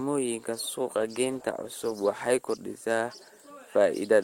farsamooyinka suuq-geynta cusub waxay kordhisaa faa'iidada.